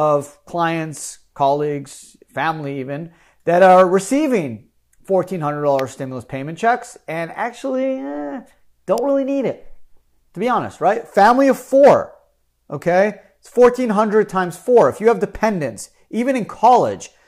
of clients, colleagues, family even that are receiving $1,400 stimulus payment checks and actually eh, don't really need it, to be honest, right? Family of four, okay? It's 1,400 times four. If you have dependents, even in college,